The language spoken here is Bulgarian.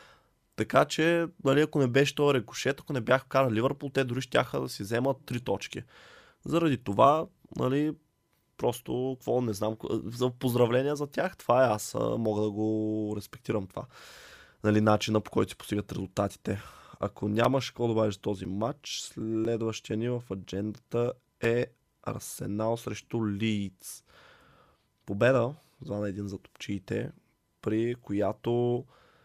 Така че, нали, ако не беше този рекошет, ако не бях вкарал Ливърпул, те дори ще да си вземат три точки. Заради това, нали, просто, какво не знам, за поздравления за тях, това е, аз мога да го респектирам това. Нали, начина по който се постигат резултатите. Ако нямаш какво добавиш този матч, следващия ни в аджендата е Арсенал срещу Лиц. Победа за на един за топчиите, при която